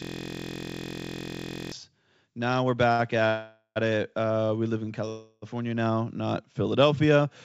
Now we're back at it. Uh, we live in California now, not Philadelphia.